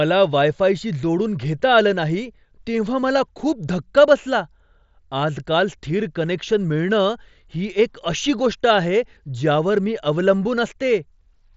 मला वाय फायशी जोडून घेता आलं नाही तेव्हा मला खूप धक्का बसला. आजकाल, स्थिर कनेक्शन मिळणं ही एक अशी गोष्ट आहे ज्यावर मी अवलंबून असते.